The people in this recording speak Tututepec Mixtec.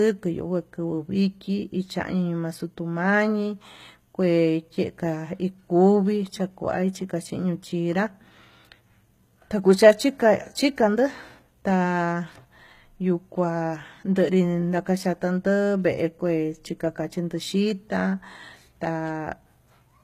xukuu iho vee kuu viki hi cha'á, iña xutuu mañii kue ika ikuvi cha'a kui xhiño chinrá takuchachi ka chikandó ta'a yuu kua tanri nakan cho'o tandó ndo vee kue chikan ndo chixhi, chitá ta'a